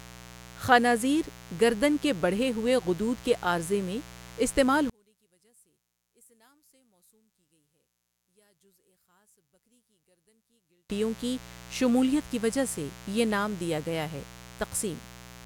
خنازیر گردن کے بڑھے ہوئے غدود کے عارضہ میں استعمال ہونے کی وجہ سے اِس نام سے موسوم کی گئی ہے یا جزءِ خاص بکری کی گردن کی گلٹیوں کی شمولیت کی وجہ سے یہ نام دیا گیا ہے تقسیم ۔